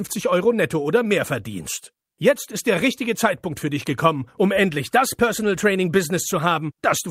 Euro netto oder mehr verdienst. Jetzt ist der richtige Zeitpunkt für dich gekommen, um endlich das Personal Training Business zu haben, das du